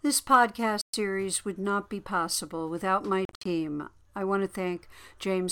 This podcast series would not be possible without my team. I want to thank James